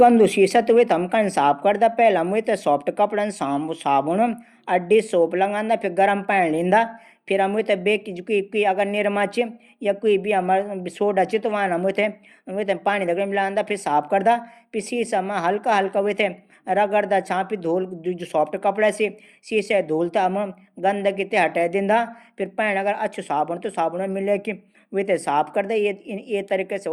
गंदू सीसा थै हम कन साफ करदा। पैली हम वेथे हम मुलायम कपडा या अखबार ना साफ करदा ।फिर डिस सॉप या निरमा सोडा थै पाणि मा मिलांदा। फिर वान साफ करदा। फिर सीसा मा हल्का हल्का रखदा छां फिर अच्छा से वे थै चमके दिंदा।